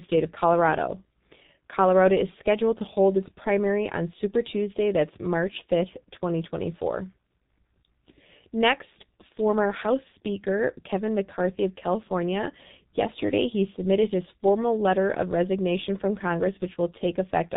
state of Colorado. Colorado is scheduled to hold its primary on Super Tuesday, that's March 5th, 2024. Next, former House Speaker Kevin McCarthy of California. Yesterday, he submitted his formal letter of resignation from Congress, which will take effect